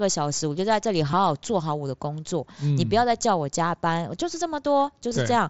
个小时，我就在这里好好做好我的工作。你不要再叫我加班，我就是这么多，就是这样。